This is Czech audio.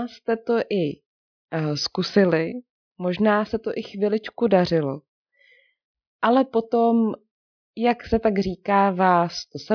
jste to i eh, zkusili, možná se to i chviličku dařilo. Ale potom, jak se tak říká, vás to